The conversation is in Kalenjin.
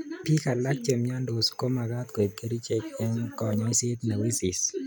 Bik alak che mnyondus komakat koib kerchek eng konyoiset ne wisis